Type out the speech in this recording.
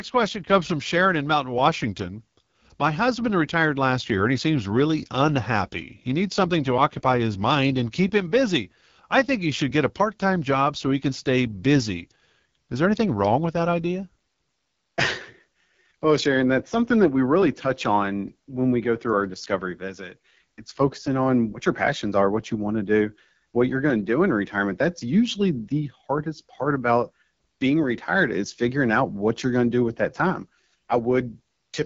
question comes from Sharon in Mount Washington. My husband retired last year and he seems really unhappy. He needs something to occupy his mind and keep him busy. I think he should get a part time job so he can stay busy. Is there anything wrong with that idea? well, Sharon, that's something that we really touch on when we go through our discovery visit. It's focusing on what your passions are, what you want to do, what you're going to do in retirement. That's usually the hardest part about being retired is figuring out what you're going to do with that time. I would